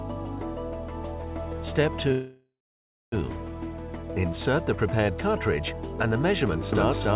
Step 2. Insert the prepared cartridge and the measurement starts automatically.